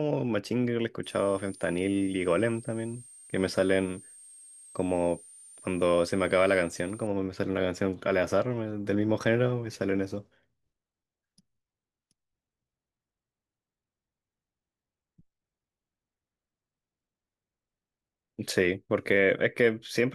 como Machine Girl, he escuchado Fentanyl y Golem también, que me salen Como cuando se me acaba la canción, como me sale una canción al azar me- del mismo género, me salen eso. Sí, porque es que siempre